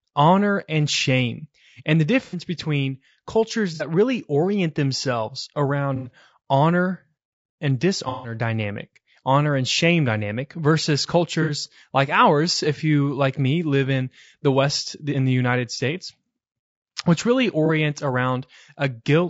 honor and shame and the difference between cultures that really orient themselves around honor and dishonor dynamic, honor and shame dynamic, versus cultures like ours, if you, like me, live in the West in the United States which really orient around a guilt